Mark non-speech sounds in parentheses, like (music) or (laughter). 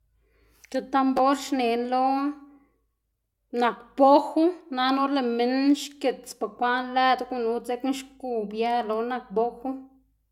(noise) ti tambor xnená lo nak boju nana or lëꞌ minn xgits bekwaꞌn lëdu dzekna gunu xgu bië lo nak boju.